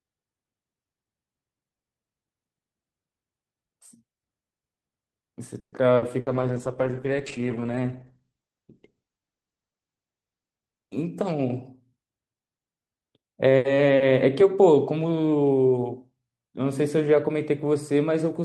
Você tra- fica mais nessa parte criativa, né? Então, É, é que eu, pô, como. Eu não sei se eu já comentei com você, mas eu